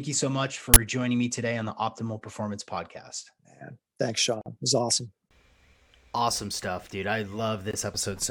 you so much for joining me today on the Optimal Performance Podcast. Man, thanks, Sean. It was awesome awesome stuff dude i love this episode so